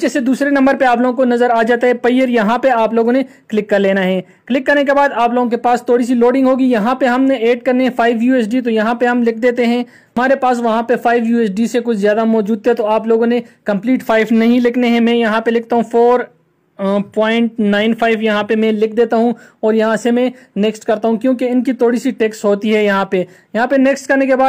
से दूसरे नंबर पर आप लोगों को नजर आ जाता है पैयर यहाँ पे आप लोगों ने क्लिक कर लेना है क्लिक करने के बाद आप लोगों के पास थोड़ी सी लोडिंग होगी यहाँ पे हमने एड करने फाइव यू तो यहाँ पे हम लिख देते हैं हमारे पास वहाँ पे फाइव यू से कुछ ज़्यादा मौजूद थे तो आप लोगों ने कंप्लीट फाइव नहीं लिखने हैं मैं यहाँ पे लिखता हूँ फोर पॉइंट नाइन फाइव यहाँ पर मैं लिख देता हूँ और यहाँ से मैं नेक्स्ट करता हूँ क्योंकि इनकी थोड़ी सी टैक्स होती है यहाँ पे यहाँ पे नेक्स्ट करने के